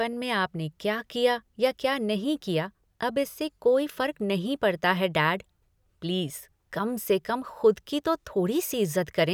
में आपने क्या किया या क्या नहीं किया, अब इससे कोई फर्क नहीं पड़ता है, डैड। प्लीज़ कम से कम खुद की तो थोड़ी सी इज़्ज़त करें!